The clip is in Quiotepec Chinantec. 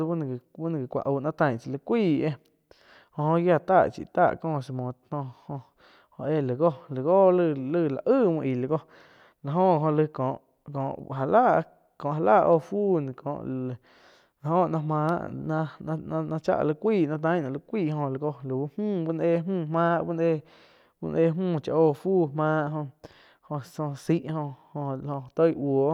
báh na ga cuáh náh tain tsá ni cuaí joh gia táh tsi táh kó sáh muoh la joh óh éh la go lau li-li la aig muo láh go gi lai coh-coh gáh la óh fu có, la oh ji nah máh náh-náh cháh li cuaih tain naum li cuaih oh la góh lauh muh bá no éh mu máh gá mah jó éh mu cha oh fu máh jo-jo sai jo-jo toih buoh